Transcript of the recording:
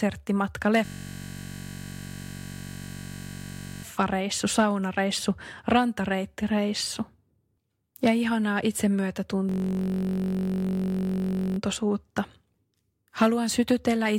konserttimatka, leffareissu, saunareissu, rantareittireissu. Ja ihanaa itsemyötätuntoisuutta. Haluan sytytellä